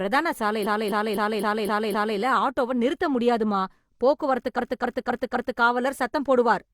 பிரதான சாலைல ஆட்டோவ நிறுத்த முடியாதுமா... போக்குவரத்து காவலர் சத்தம் போடுவார்.